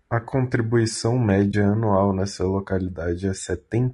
A contribuição média anual nessa localidade é setenta